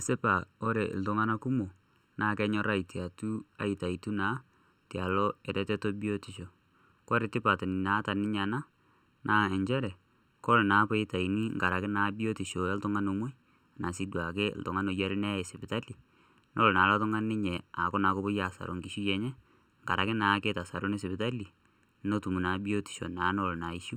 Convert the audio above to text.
Kesipa ore ltung'ana kumok naa kenyorr aitaitu naa tialo e reteto e biotisho. Kore tipat naata ninye ana naa enchere kore naa peitaini nkaraki naa biotisho e ltung'anin omwai tanaa sii duake ltung'ani oyiari neyae sipitali nolo naa lo tung'ani ninye aaku kopuoi naa aasaru enkishui enye nkaraki naa keitasaruni naa sipitali notum naa biotisho naa nolo naa aishiu